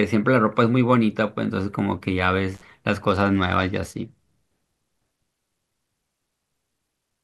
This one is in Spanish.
siempre la ropa es muy bonita, pues entonces como que ya ves las cosas nuevas y así.